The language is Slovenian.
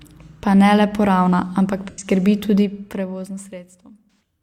Pa ne le poravna, ampak priskrbi tudi prevozno sredstvo.